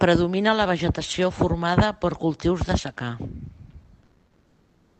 Predomina la vegetació formada per cultius de secà.